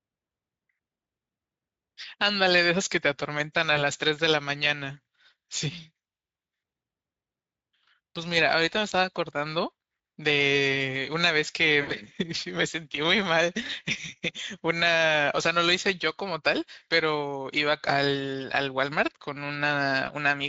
ándale, de esas que te atormentan a las 3 de la mañana. Sí. Pues mira, ahorita me estaba acordando de una vez que me sentí muy mal. Una, o sea, no lo hice yo como tal, pero iba al, al Walmart con una, una amiga.